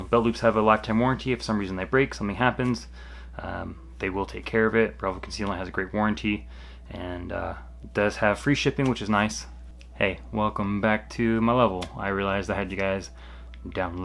belt loops have a lifetime warranty. If for some reason they break, something happens, um, they will take care of it. Bravo Concealment has a great warranty and uh, does have free shipping, which is nice. Hey, welcome back to my level. I realized I had you guys down